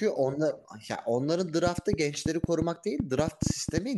onlar ya onların draftı gençleri korumak değil, draft sistemi